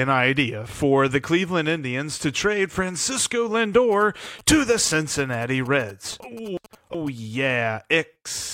idea for the Cleveland Indians to trade Francisco Lindor to the Cincinnati Reds. Oh, yeah,